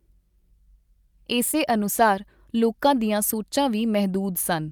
ਏਸੇ ਅਨੁਸਾਰ ਲੋਕਾਂ ਦੀਆਂ ਸੋਚਾਂ ਵੀ ਮਹਿਦੂਦ ਸਨ.